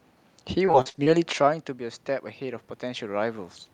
he was merely trying to be A step ahead of potential rivals